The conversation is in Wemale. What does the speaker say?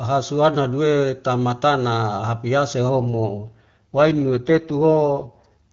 hasuadra duwe tamatana hapiase homo wailuamo tetu o